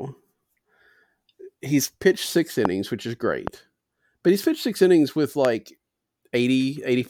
He's pitched six innings, which is great, but he's pitched six innings with like 80, 85